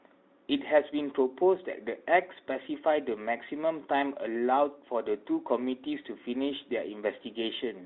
it has been proposed that the Act specify the maximum time allowed for the two committees to finish their investigations